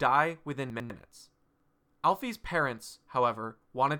die within minutes. Alfie's parents, however, wanted